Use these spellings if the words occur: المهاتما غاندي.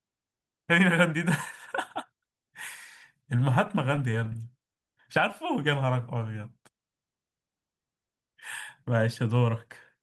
مين غاندي ده المهاتما غاندي يا ابني مش عارفه يا نهارك ابيض معلش دورك